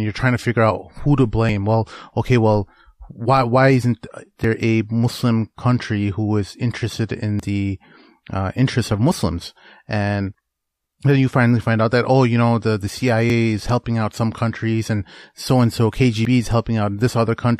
you're trying to figure out who to blame. Well, okay, well. Why why isn't there a Muslim country who is interested in the uh, interests of Muslims. And then you finally find out that, oh, you know, the, the CIA is helping out some countries and so and so KGB is helping out this other